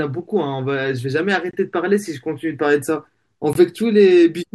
a beaucoup. Hein. On va- je vais jamais arrêter de parler si je continue de parler de ça. En fait, tous les bijoux